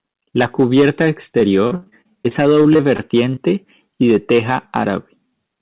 La cubierta exterior es a doble vertiente y de teja árabe.